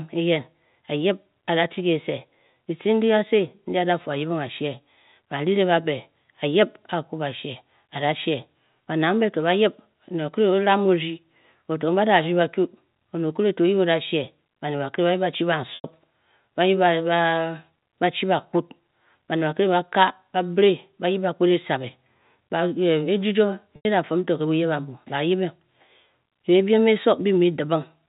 mbi yen a yip a da te kese, kitce ndi kase ndi a da fu a yibing a she, ban rire ba be, a yip a da she, ba ned ambe to ba yip, oned okire to oram o rdyi, wo to mbe a da rdyi ba kyu. oned okire to oyip o da she, baned bakire ba yip ba chi bansob, ba yip ba chi bakwud, baned bakire ba ka ba bire ba yip ba kped e sabe, ejijuo e da fum ke buyeb mba yibing, bebiem eso mbi mu dibing